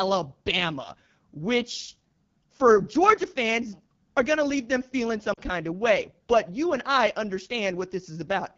Alabama, which for Georgia fans are going to leave them feeling some kind of way. But you and I understand what this is about.